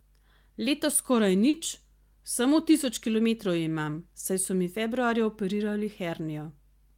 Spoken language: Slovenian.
Letos skoraj nič, samo tisoč kilometrov imam, saj so mi februarja operirali hernijo.